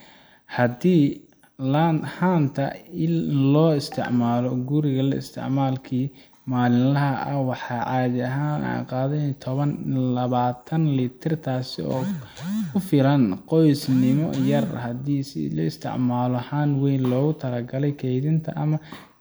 haddii haanta loo isticmaalo guriga ama isticmaalkii maalinlaha ahaa waxaa caadi ah in ay qaaddo toban ilaa labaatan litir taas oo ku filan qoysnimo yar haddii se la isticmaalayo haan weyn oo loogu talagalay kaydinta ama